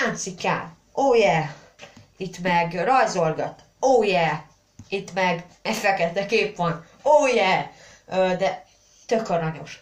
táncikál, oh yeah! Itt meg rajzolgat, oh yeah! Itt meg egy fekete kép van, oh yeah! Ö, de tök aranyos.